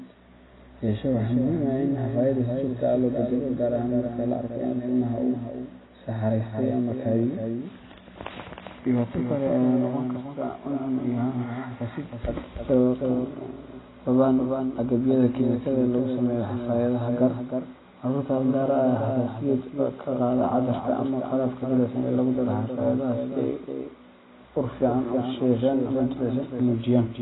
yeesho. Waxaa muhiim ah in xafaayadda si joogto ah loo beddelo, gaar ahaan marka la arko in ilmaha uu saxaraystay ama kaadiyay. Dhibaato kale ayaa noqon karta cuncun iyo xasaasiyad ay sababaan agabyada kimikada ah ee lagu sameeyo xafaayadaha qaar. Carruurta qaar ayaa xasaasiyad ka qaada cadarka ama qalabka jilicsan ee lagu daro xafaayadaha si ay ur fiican u yeeshaan ama jilicsanaan u muujiyaan.